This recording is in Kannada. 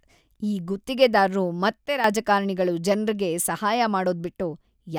ಈ ಗುತ್ತಿಗೆದಾರ್ರು ಮತ್ತೆ ರಾಜಕಾರಣಿಗಳು ಜನ್ರಿಗೆ ಸಹಾಯ ಮಾಡೋದ್ಬಿಟ್ಟು